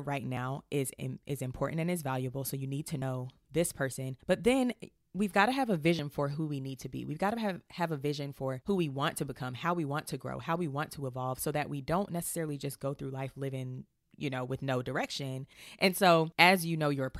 right now is is important and is valuable. So you need to know this person, but then we've got to have a vision for who we need to be. We've got to have, have a vision for who we want to become, how we want to grow, how we want to evolve, so that we don't necessarily just go through life living you know, with no direction. And so, as you know your